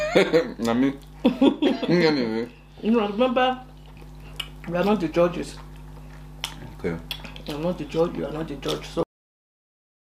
section. na me. anyway. You know, remember, we are not the judges. Yeah. I'm not the judge. You are not the judge. So.